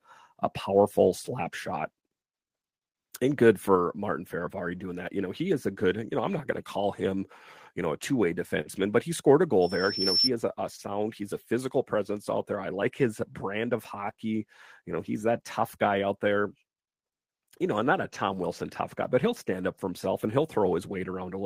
a powerful slap shot. And good for Martin Fehervary doing that. You know, he is a good, you know, I'm not going to call him, you know, a two way defenseman, but he scored a goal there. You know, he is a, a, sound, he's a physical presence out there. I like his brand of hockey. You know, he's that tough guy out there. You know, I'm not a Tom Wilson tough guy, but he'll stand up for himself and he'll throw his weight around a